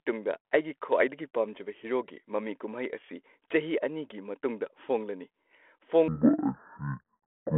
ꯇꯨꯡꯗ, ꯑꯩꯒꯤ ꯈ꯭ꯋꯥꯏꯗꯒꯤ ꯄꯥꯝꯖꯕ ꯍꯤꯔꯣꯒꯤ ꯃꯃꯤ ꯀꯨꯝꯍꯩ ꯑꯁꯤ ꯆꯍꯤ ꯲ꯒꯤ ꯃꯇꯨꯡꯗ ꯐꯣꯡꯂꯅꯤ, ꯐꯣꯡꯕ ꯑꯁꯤ